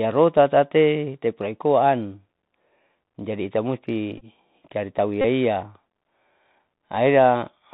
iyarotatate tepolaikoaan jadi itai musti cari tahu iyaiya ahirnya